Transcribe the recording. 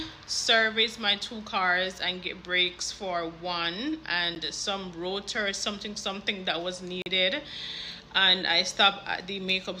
service my two cars, and get brakes for one and some rotor, something, something that was needed. And I stopped at the makeup